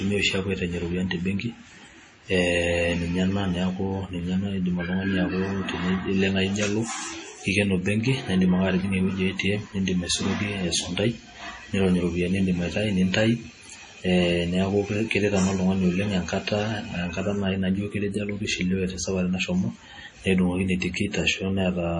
natumiyai oshi apuo atainyie iropiyiani tebengi neeku ninye ena naa kelo naaji nijalo kikono naa idim ake asuroki esundai nirony iropiyiani naatii nintau, neuku keret naaji oltungani oleng engata naajo kishiliwe te safari nashomo netudungokine ticket ,ashu neeta